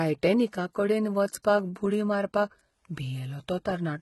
टायटेनिका कडेन वचपाक बुडी मारपाक भियेलो तो तरणाटो!